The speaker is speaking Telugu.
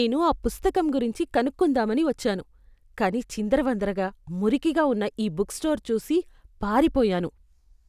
నేను ఆ పుస్తకం గురించి కనుక్కుందామని వచ్చాను కానీ చిందరవందరగా, మురికిగా ఉన్న ఈ బుక్ స్టోర్ చూసి పారిపోయాను.